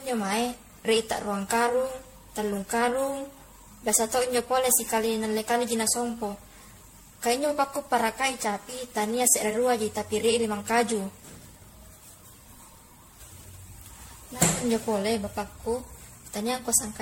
injo mae rie ta ruang karung, tallung karung, biasa to injo pole sikali na alle kaliji na sompo, ka injo bapakku pirakai i capi, tania serre ruaji tapi rie limang kaju, nakke njo pole bapakku tania kua sangka